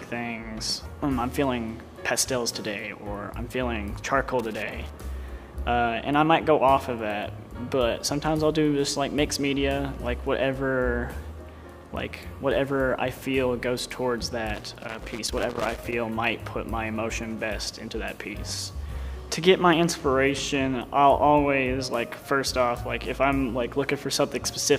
things. Um, I'm feeling pastels today or I'm feeling charcoal today. Uh, and I might go off of that but sometimes I'll do just like mixed media, like whatever, like whatever I feel goes towards that uh, piece, whatever I feel might put my emotion best into that piece. To get my inspiration, I'll always like first off, like if I'm like looking for something specific,